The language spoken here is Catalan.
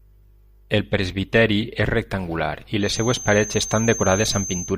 El presbiteri és rectangular i les seues parets estan decorades amb pintures